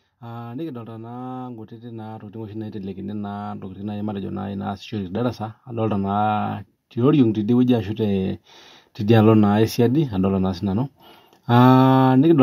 Nikidolita naa kutiti tokitin oshi naitelekini intokitin nai matejo nayasishoreki tee darasa. Adolita naa tiorong idiweji ashu tidialo esiadi adolitaa sii nanu aa nikidolitaa